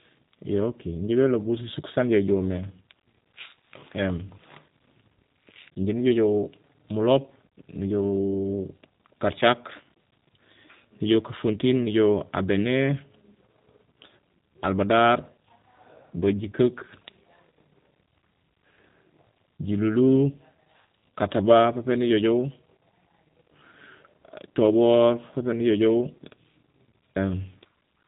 yo ok injé bé lobul si súk san injé ijow mé. Ēém injé ni jojoow Mlomp ni jojoow Karthiack ni joow Kafountine ni joow Abébé Albadar Bandjikaky Diouloulou Kataba pépé ni jojoow Tobor pépé ni jojoow éém